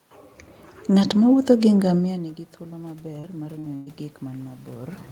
Ng'at mowuotho gi ngamia nigi thuolo maber mar ng'iyo gik man mabor.